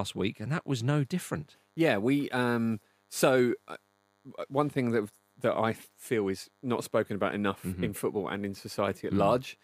week, and that was no different. Yeah. We. Um, so, uh, one thing that that I feel is not spoken about enough mm-hmm. in football and in society at mm large